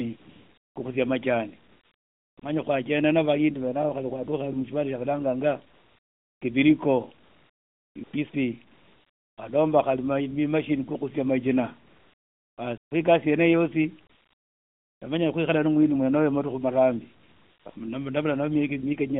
no khukhutsya majani khwamanya khwajenda na bahindi yabo khwadukha mu tsibala tsa balanganga kibiriko ibugisi khwalomba khali mashini kho khutsya machina baas khu ikasi yene eyo yosi ndamanya khwikhara no muhindi uyo mwene oyo madukhu marambi namenye naye mihikha